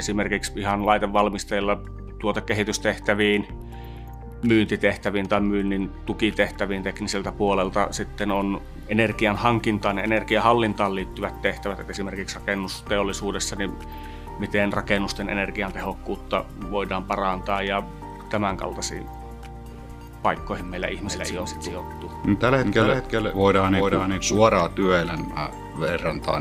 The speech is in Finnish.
esimerkiksi ihan laitevalmistajilla tuotekehitystehtäviin, myyntitehtäviin tai myynnin tukitehtäviin tekniseltä puolelta. Sitten on energian hankintaan ja energiahallintaan liittyvät tehtävät, että esimerkiksi rakennusteollisuudessa niin miten rakennusten energiantehokkuutta voidaan parantaa ja tämän kaltaisiin paikkoihin meillä ihmiset sijoittuu. Mm, tällä hetkellä voidaan niin kuin suoraa työelämää verrantaa